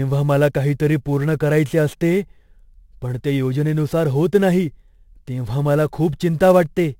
जेव्हा मला काहीतरी पूर्ण करायचे असते, पण ते योजनेनुसार होत नाही, तेव्हा मला खूप चिंता वाटते.